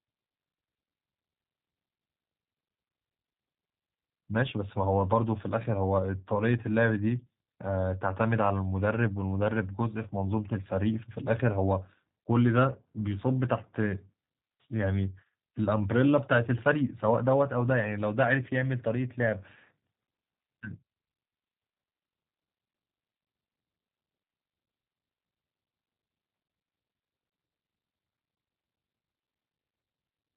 ماشي بس ما هو برضو في الآخر هو طريقة اللعب دي آه تعتمد على المدرب والمدرب جزء في منظومة الفريق ففي الآخر هو كل ده بيصب تحت يعني الأمبريلا بتاعت الفريق سواء دوت أو ده يعني لو ده عرف يعمل طريقة لعب